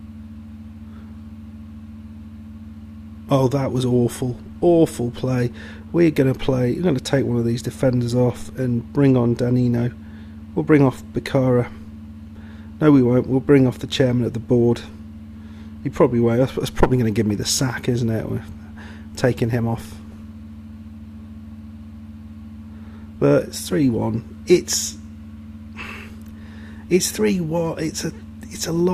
Oh, that was awful. Awful play. We're going to play. We're going to take one of these defenders off and bring on Danino. We'll bring off Bicara. No, we won't. We'll bring off the chairman of the board. He probably won't. That's, that's probably going to give me the sack, isn't it? We're taking him off. But it's three one. It's it's three one. It's a it's a